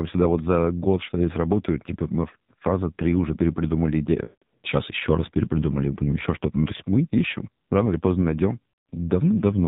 сюда вот за год, что здесь работаю, типа раза три уже перепридумали идею. Сейчас еще раз перепридумали, будем еще что-то. Ну, то есть мы ищем, рано или поздно найдем. Давным-давно